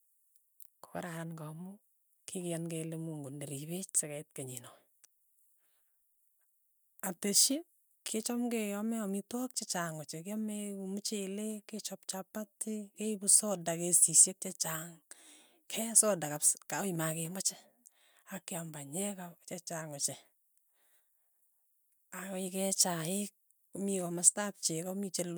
kokararan kamu kikian kele mungu neripech sekeit kenyinoe, ateshi, kechom keame amitwokik che chang ochei, kiame ku muchelek, kechap chapati, keipu sota kesishek chechang, kee soda kapisa akoi makemache, akiyaam panyek kap chechang ochei, akoi kee chaik, ko kimastap cheko, ko mii chelue